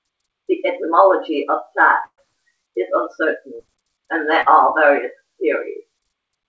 The etymology of "dap" is uncertain, and there are various theories.